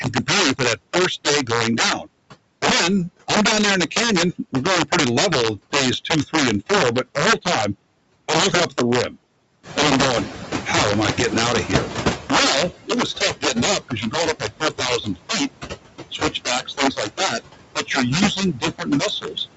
can compare you for that first day going down. And then I'm down there in the canyon. We're going pretty level days two, three, and four, but the whole time I'm looking up at the rim and I'm going, how am I getting out of here? Well, it was tough getting up because you're going up like 4,000 feet, switchbacks, things like that, but you're using different muscles.